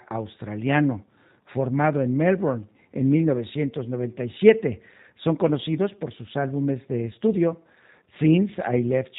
australiano formado en Melbourne en 1997. Son conocidos por sus álbumes de estudio Since I Left